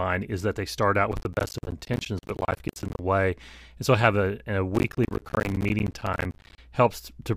mine is that they start out with the best of intentions, but life gets in the way. And so, I have a, a weekly recurring meeting time helps to